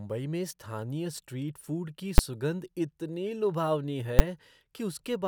मुंबई में स्थानीय street food की सुगंध इतनी लुभावनी है कि उसके